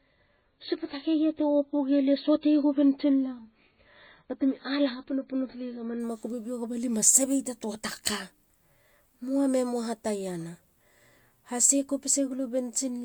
Supa take gilia te opu gilia. suata egu bentsin lamp batemi alaha pinopino tale taleyega man makumi bio gaba lima sabe yi ta tua taka. Mua. me mua, ha tayan tua. hase kopise gulu bentsin